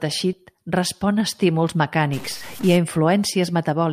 teixit respon a estímuls mecànics i a influències metabòliques